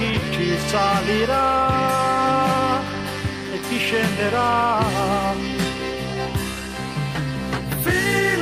chi ci salirà e chi scenderà.